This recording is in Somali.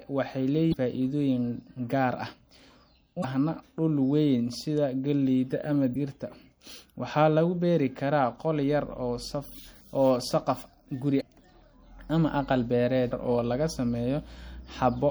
waxay leeyihiin faa’iidooyin gaar ah. baahna dhul weyn sida galleyda ama digirta. Waxaa lagu beeri karaa qol yar, saqaf guri ama aqal-beereed yar oo laga sameeyo xaabo